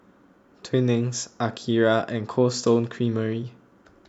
Twinings Akira and Cold Stone Creamery